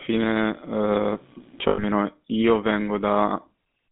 fine, eh, cioè almeno io vengo da